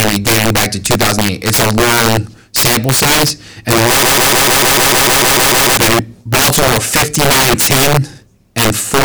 dating back to 2008. It's a long sample size. And the last been Baltimore 59 10 and 40